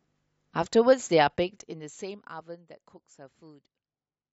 afterwards they are baked in the same oven that cooks her food